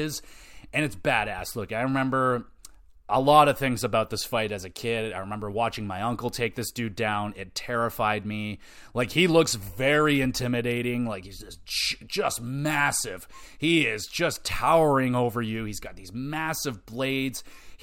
is. And it's badass. Look, I remember a lot of things about this fight as a kid. I remember watching my uncle take this dude down. It terrified me. Like he looks very intimidating. Like he's just just massive. He is just towering over you. He's got these massive blades.